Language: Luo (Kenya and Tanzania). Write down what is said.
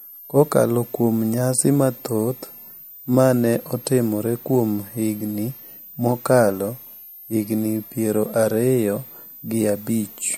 kokalo kuom nyasi mathoth ma ne otimre kuom higni mokalo higni pier ariyo gi abich.